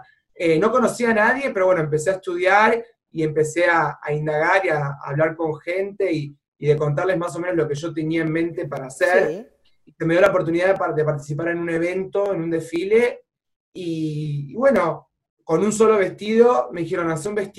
Eh, no conocía a nadie, pero bueno, empecé a estudiar y empecé a, indagar y a, hablar con gente y, de contarles más o menos lo que yo tenía en mente para hacer. se me dio la oportunidad de, participar en un evento, en un desfile, y, bueno, con un solo vestido, me dijeron, haz un